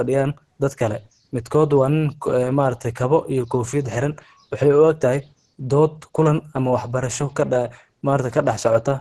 dadkali, midkoot wa nin maargtay Qaboh kufiyaat xeeran waxay oo egtahay ddod amah kadaxsocitoh